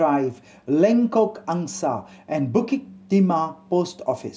Drive Lengkok Angsa and Bukit Timah Post Office